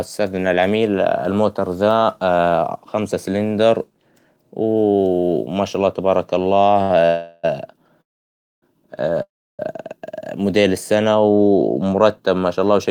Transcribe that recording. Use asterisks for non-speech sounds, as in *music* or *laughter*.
أستاذنا العميل الموتر ذا خمسة سلندر ، وو- وماشاء الله تبارك الله *hesitation* موديل السنة ومرتب ما شاء الله وشى